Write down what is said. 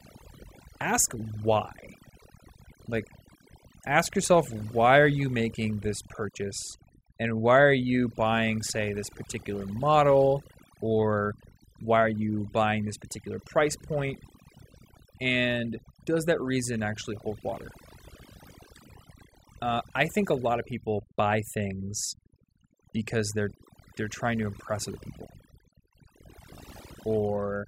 ask why. Like, ask yourself why are you making this purchase and why are you buying, say, this particular model or why are you buying this particular price point? And does that reason actually hold water? Uh, I think a lot of people buy things because they're they're trying to impress other people or